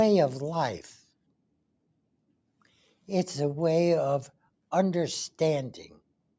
of life it's a way of understanding.